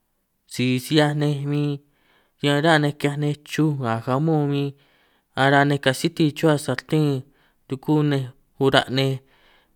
si si ‘hiaj nej bin ñan ruhuâ nej ki’hiaj nej chuj ngà jamón bin ara nej kasîti chuhuâ sartén dukû nej uta’ nej